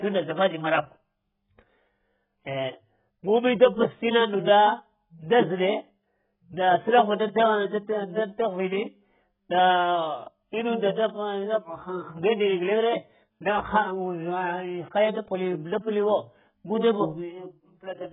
tunda dzava-dzi marakw, eh gumi da pəs t'ina inu nda da da zəɗe nda səɗaghva da-da-da t'aghvini, nda inu nda da-da ghəge ndeɗe guleŋ re gha? A ivuŋa haye da pli da pl da pli wo gu da ŋ pla ta